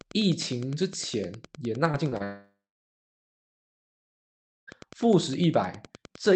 疫情之前也纳进来负十一百这